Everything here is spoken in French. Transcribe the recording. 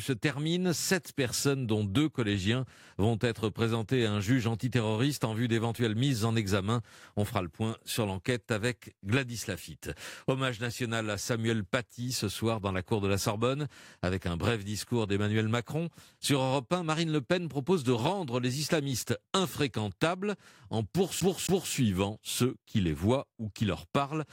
se terminent. Sept personnes, dont deux collégiens, vont être présentées à un juge antiterroriste en vue d'éventuelles mises en examen. On fera le point sur l'enquête avec Gladys Lafitte. Hommage national à Samuel Paty ce soir dans la cour de la Sorbonne avec un bref discours d'Emmanuel Macron. Sur Europe 1, Marine Le Pen propose de rendre les islamistes infréquentables en poursuivant ceux qui les voient ou qui leur parlent